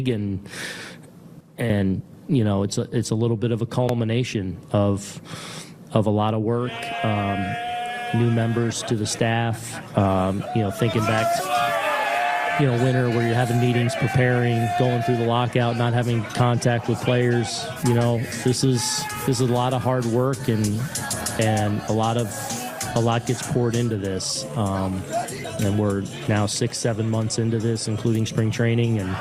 and and you know it's a, it's a little bit of a culmination of of a lot of work. Um, new members to the staff. Um, you know, thinking back the you know winter where you're having meetings, preparing, going through the lockout, not having contact with players. You know, this is this is a lot of hard work and and a lot of a lot gets poured into this. Um, and we're now six, seven months into this, including spring training, and